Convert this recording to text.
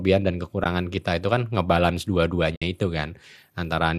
kelebihan dan kekurangan kita itu kan ngebalance dua-duanya itu kan antara